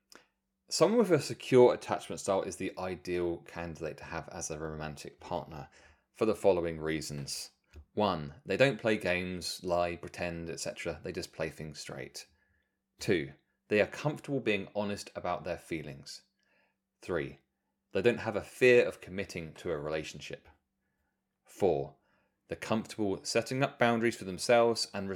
Someone with a secure attachment style is the ideal candidate to have as a romantic partner for the following reasons. One, they don't play games, lie, pretend, etc. They just play things straight. Two, they are comfortable being honest about their feelings. Three, they don't have a fear of committing to a relationship. Four, they're comfortable setting up boundaries for themselves and